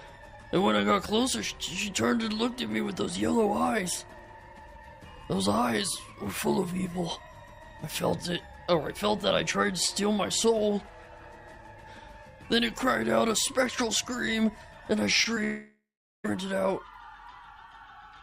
And when I got closer, she, she turned and looked at me with those yellow eyes. Those eyes were full of evil. I felt it, or oh, I felt that I tried to steal my soul. Then it cried out a spectral scream, and I shrieked, sprinted out.